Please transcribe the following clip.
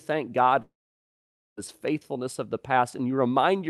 thank God his faithfulness of the past, and you remind